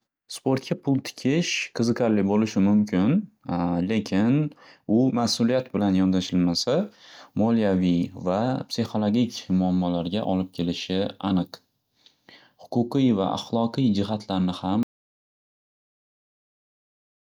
Sportga pul tikish qiziqarli bo'lishi mumkin, lekin u ma'sulyat bilan yondashilmasa moliyaviy va pisxiologik muammolarga olib kelishi aniq. Huquqiy va axloqiy jihatlarni ham